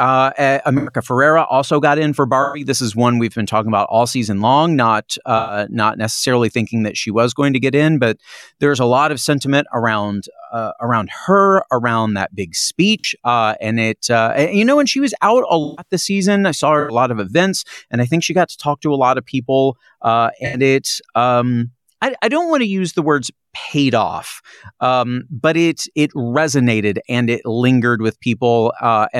Uh, eh, America Ferrera also got in for Barbie. This is one we've been talking about all season long, not, uh, not necessarily thinking that she was going to get in, but there's a lot of sentiment around, uh, around her, around that big speech. Uh, and it, you know, and she was out a lot this season. I saw her at a lot of events, and I think she got to talk to a lot of people. and it, um, I, I don't want to use the words paid off, um, but it it resonated and it lingered with people. Uh,